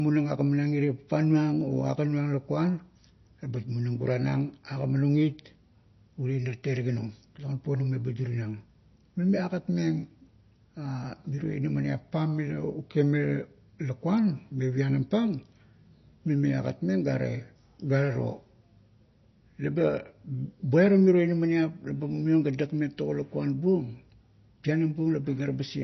munang agamanang irie papa nuang, o aga nung lakuan, ebat munang guranang, agamanung it, urie inar teriginung talegan puonung eba durinang. Mime agat meng miro inamaniap pam la uke me lakuan, me pianam pang, mime agat meng gare ro. "Leba buiram miro inaminiap laba mumiong ga dakmeng tago lakuan buong, pianam buong laba kiribasieng.